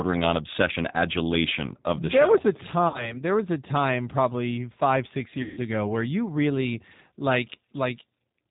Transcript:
on obsession, adulation of the there show. There was a time, there was a time probably five, six years ago where you really like, like,